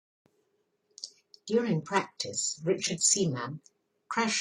During practice Richard Seaman crashed